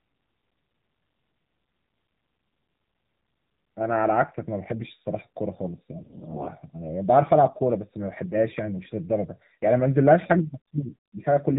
انا على عكسك ما بحبش الصراحه الكوره خالص يعني هو- يعني بعرف العب كوره بس ما بحبهاش يعني مش للدرجه يعني ما انزلهاش حاجه كتير، دي حاجه كل